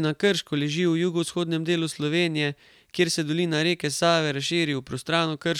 Krško leži v jugovzhodnem delu Slovenije, kjer se dolina reke Save razširi v prostrano